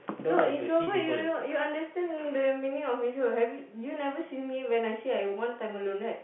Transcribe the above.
no introvert you you understand the meaning of introver have you never seen me when I say I want time alone right